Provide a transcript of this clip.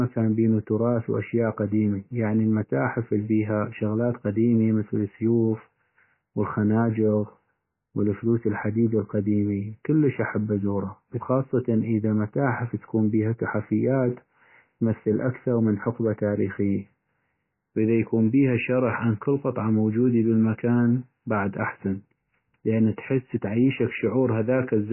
مكان بينو تراث وأشياء قديمي ، يعني المتاحف البيها شغلات قديمي مثل السيوف والخناجغ والفلوس الحديد القديمي كلش احب ازوره، وخاصة إذا متاحف تكون بيها تحفيات تمثل أكثغ من حقبة تاريخيي ، واذا يكون بيها شرح عن كل قطعة موجودي بالمكان بعد احسن لان تحس تعيشك شعور هذاك